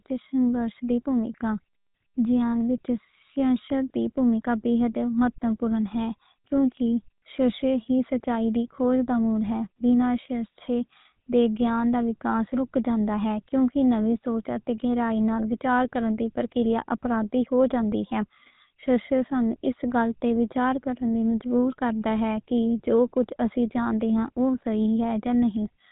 سندہے دی بھومِکا، جیون وِچ سندہے دی بھومِکا بہت مہتوپورن ہے۔ کیوں کہ سندہے ہی سچائی دی کھوج دا کیندر ہے۔ بِنا سندہے دے گیان دا وِکاس رُک جاندا ہے۔ کیوں کہ نویں سوچ تے گہرائی نال وِچار کرنے والے دے لئی اپرادھی ہو جاندا ہے۔ سندہے سانو اس گل تے وِچار کرنے مجبور کردا ہے۔ کہ جے کُجھ اسی جاننے ہاں اوہ صحیح ہے جا نہیں،